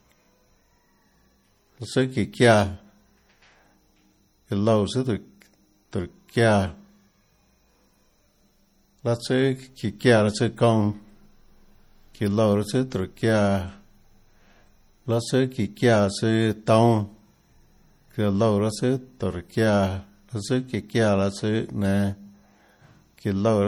tsùà çiã çiáã raâ tsùà çounã, iã loúã raâ tsùà tóhåçiáã raâ tsùà çiã çiáã tsùâ toúnâ, iã loúã raâ tsùà tóhåçiáã raâ tsùà çiã çiáã raâ tsùâ nenå, iã loúã